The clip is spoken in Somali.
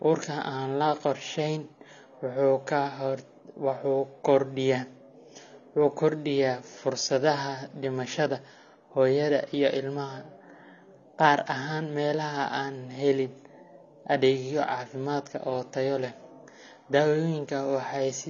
Uurka aan la qorshayn wuxuu kordhiyaa fursadaha dhimashada hooyada iyo ilmaha, gaar ahaan meelaha aan helin adeegyo caafimaad oo tayo leh. Dawooyinkan waxay